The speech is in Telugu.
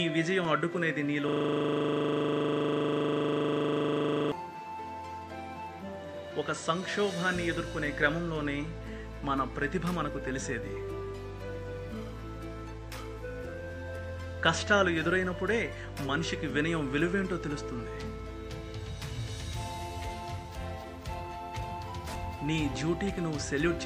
విజయం అడ్డుకునేది నీలోని ఒక సంక్షోభాన్ని ఎదుర్కొనే క్రమంలోనే మన ప్రతిభ మనకు తెలిసేది కష్టాలు ఎదురైనప్పుడే మనిషికి వినయం విలువేంటో తెలుస్తుంది నీ డ్యూటీకి నువ్వు సెల్యూట్